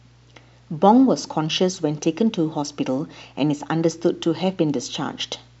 bong was conscious when taken to hospital and is understood to have been discharged